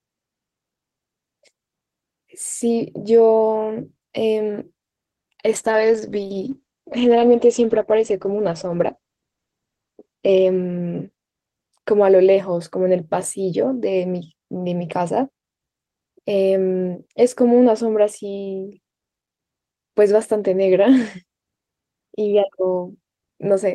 sí, yo em, esta vez vi, generalmente siempre aparece como una sombra, em, como a lo lejos, como en el pasillo de mi, de mi casa. Em, es como una sombra así, pues bastante negra, y algo, no no sé,